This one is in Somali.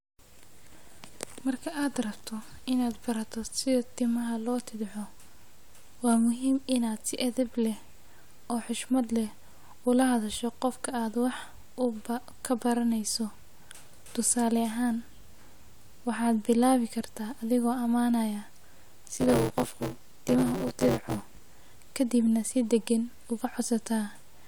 Marka aad rabto in aad barato sida timaha loo timo ama loo tidhco, waa muhiim in aad si edeb leh oo xushmad leh ula hadasho qofka aad wax ka baranayso. Tusaale ahaan, waxaad bilaabi kartaa adigoo amaanaya sida uu qofku timaha u tidhco, kadibna si deggan uga codsata